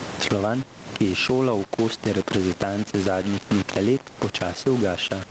Slovan, ki je izšolal okostje reprezentance zadnjih nekaj let, počasi ugaša.